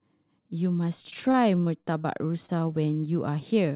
you must try Murtabak Rusa when you are here